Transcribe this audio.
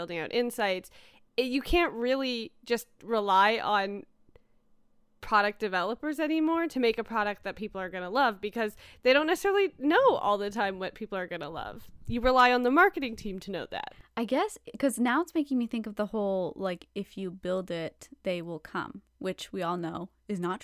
building out insights, it, eh, you can't really just rely on product developers anymore to make a product that people are going to love because they don't necessarily know all the time what people are going to love. You rely on the marketing team to know that. I guess because now it's making me think of the whole like, if you build it, they will come which we all know is not